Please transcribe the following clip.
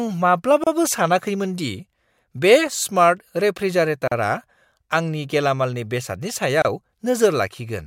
माब्लाबाबो सानाखैमोन दि बे स्मार्ट रेफ्रिजारेटारआ आंनि गेलामालनि बेसादनि सायाव नोजोर लाखिगोन।